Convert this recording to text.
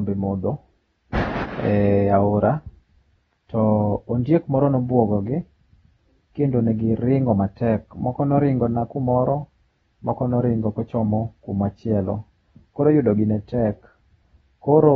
modho e aora, to ondiek moro no bwogo gi, kendo ne giringo matek. Moko noringona kumoro, moko noringo kochomo kumachielo. Koro yudogi ne tek. Koro